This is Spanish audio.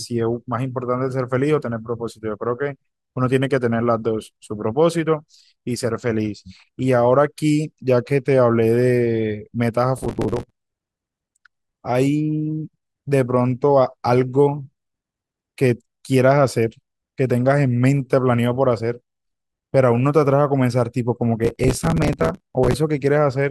si es más importante ser feliz o tener propósito. Yo creo que uno tiene que tener las dos, su propósito y ser feliz. Y ahora aquí, ya que te hablé de metas a futuro, ¿hay de pronto a- algo que quieras hacer, que tengas en mente planeado por hacer, pero aún no te atreves a comenzar? Tipo, como que esa meta o eso que quieres hacer,